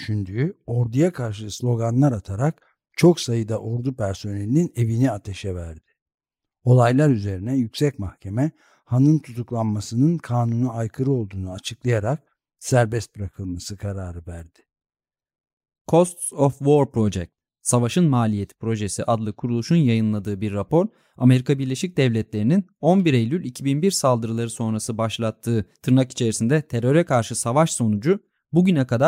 düşündüğü orduya karşı sloganlar atarak çok sayıda ordu personelinin evini ateşe verdi. Olaylar üzerine yüksek mahkeme Han'ın tutuklanmasının kanuna aykırı olduğunu açıklayarak serbest bırakılması kararı verdi. Costs of War Project Savaşın Maliyeti Projesi adlı kuruluşun yayınladığı bir rapor, Amerika Birleşik Devletleri'nin 11 Eylül 2001 saldırıları sonrası başlattığı tırnak içerisinde teröre karşı savaş sonucu bugüne kadar